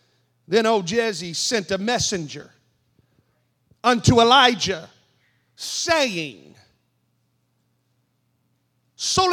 Then old Jesse sent a messenger unto Elijah, saying, So